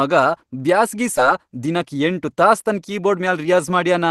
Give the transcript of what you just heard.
ಮಗಾ ಬ್ಯಾಸಗಿ ದಿನಕ್ ಎಂಟು ತಾಸ್ ತನ್ ಕೀಬೋರ್ಡ್ ಮ್ಯಾಲ್ ರಿಯಾಜ಼್ ಮಾಡ್ಯಾನ,